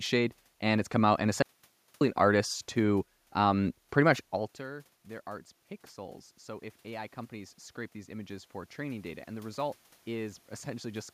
Nightshade, and it's come out, and essentially, enabling artists to um, pretty much alter their art's pixels. So if AI companies scrape these images for training data, and the result is essentially just